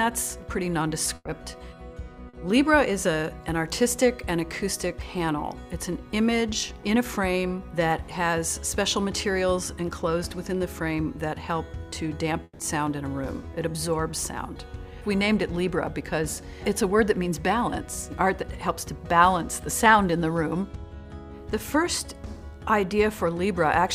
that's pretty nondescript. Libra is a, an artistic and acoustic panel. It's an image in a frame that has special materials enclosed within the frame that help to dampen sound in a room. It absorbs sound. We named it Libra because it's a word that means balance, art that helps to balance the sound in the room. The first idea for Libra actually